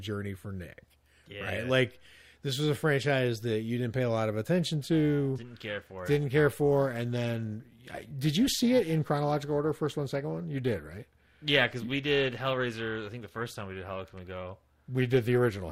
journey for Nick. Yeah. Right? Like this was a franchise that you didn't pay a lot of attention to, didn't care for, it. didn't care for, and then did you see it in chronological order? First one, second one, you did, right? Yeah, because we did Hellraiser. I think the first time we did Hell, Can We Go. We did the original